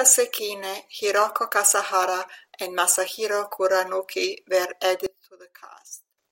Sekine, Hiroko Kasahara and Masahiro Kuranuki were added to the cast.